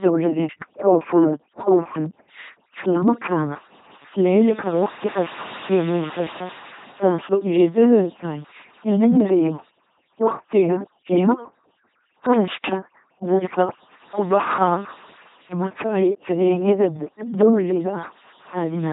dowladeed kuwo fudud, hufan, isla markaana la heli karo waqti kasta iyo meel kasta, taasoo ujeedadeedu tahay in la yareeyo waqtiga iyo kharashka dadka ku baxa marka ay adeegyada dowliga ah raadinayaan.